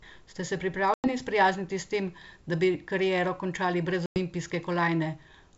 Ste se pripravljeni sprijazniti s tem, da bi kariero končali brez olimpijske kolajne,